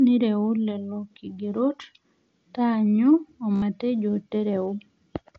nireu lelo kigerot taanyu omatejo tereu